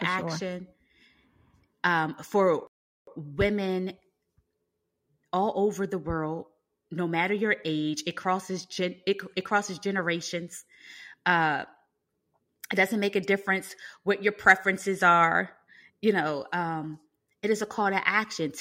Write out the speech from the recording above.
for action sure. um, for women all over the world, no matter your age. It crosses gen- it, it crosses generations. Uh, it doesn't make a difference what your preferences are. You know, um, it is a call to action to